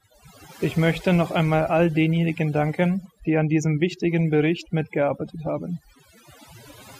Ich möchte noch einmal all denjenigen danken, die an diesem wichtigen Bericht mitgearbeitet haben.